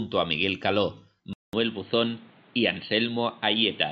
junto a Miguel Caló, Manuel Buzón y Anselmo Aieta.